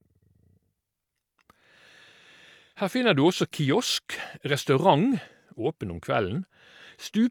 Her finner du også kiosk, restaurant (åpen om kvelden),